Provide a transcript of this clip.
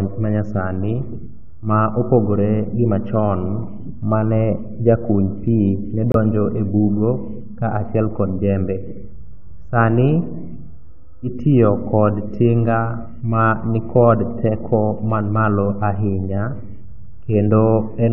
manyasani ma opogore gi machon mane jakuny pi nedonjo e bugo kaachiel kod jembe. Sani itiyo kod tinga manikod teko manmalo ahinya kendo